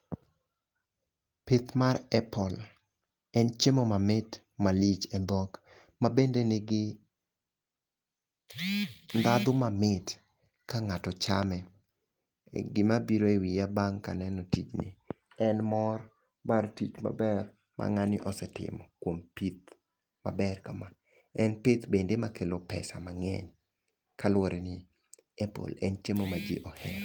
Pith mar apple en chiemo mamit malich e dhok mabende nigi ndhadhu mamit ka ng'ato chame .Gima biro e wiya bang' kaneno tijni en mor mar tich maber ma ng'ani osetimo kuom pith maber kama .En pith bende mekelo pesa mang'eny kaluwore ni apples en chiemo ma jii ohero.